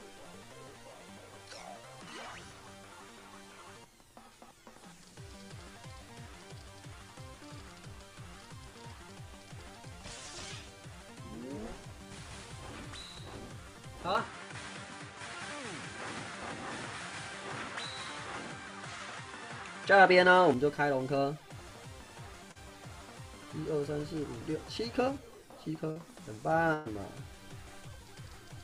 好，这边呢，我们就开龙科。一二三四五六七颗，七颗，很棒嘛。